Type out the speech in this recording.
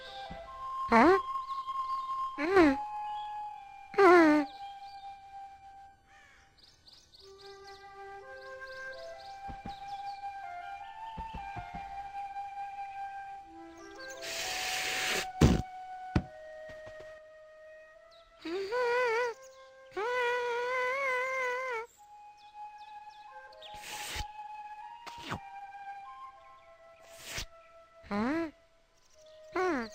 あああ